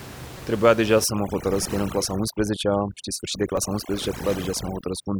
trebuia deja să mă hotărăsc, că eram în clasa 11 -a, știi, sfârșit de clasa 11 trebuia deja să mă hotărăsc unde